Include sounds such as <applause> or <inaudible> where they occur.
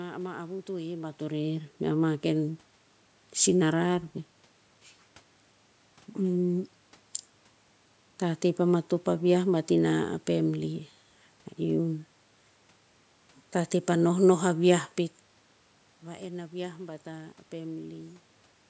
ama avu to he bat o erer mea ma ken sina rar ve. <unintelligible> tate pa matop a viah bat ina family <hesitation> tate pa nohnoh aviah pet. Va'en na viah bat a family.